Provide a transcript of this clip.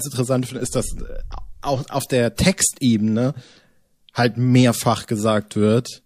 interessant finde, ist, dass äh, auf, auf der Textebene halt mehrfach gesagt wird,